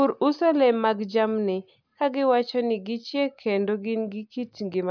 uso le mag jamni ka giwacho ni gichiek kendo gin gi kit ngima